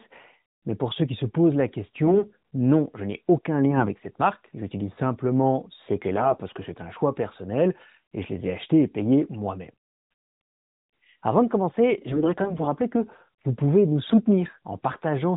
mais pour ceux qui se posent la question, non, je n'ai aucun lien avec cette marque, j'utilise simplement ces clés-là parce que c'est un choix personnel et je les ai achetées et payées moi-même. Avant de commencer, je voudrais quand même vous rappeler que vous pouvez nous soutenir en partageant